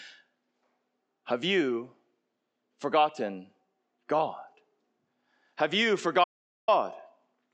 Have you forgotten God? Have you forgotten God?